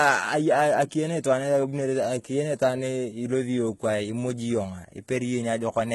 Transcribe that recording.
akiyen itwaan ilosi yong kwai, imuji yonga, ipeer yong niajokon,